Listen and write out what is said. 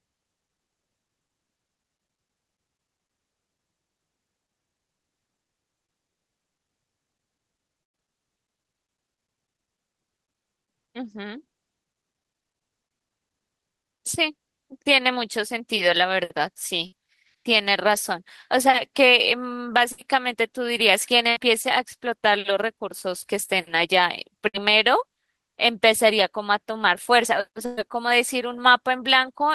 Ujú. Sí, tiene mucho sentido, la verdad, sí, tiene razón. O sea, que mm, básicamente tú dirías, quien empiece a explotar los recursos que estén allá eh, primero, empezaría como a tomar fuerza. O sea, como decir un mapa en blanco